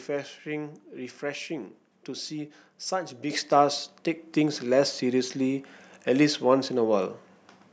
refreshing to see such big stars take things less seriously at least once in a while